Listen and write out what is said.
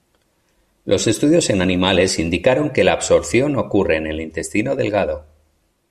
Los estudios en animales indicaron que la absorción ocurre en el intestino delgado.